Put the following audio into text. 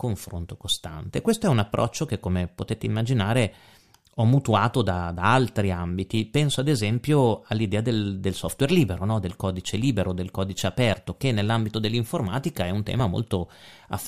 confronto costante. Questo è un approccio che come potete immaginare ho mutuato da, da, altri ambiti. Penso ad esempio all'idea del, del software libero, no? del codice libero, del codice aperto, che nell'ambito dell'informatica è un tema molto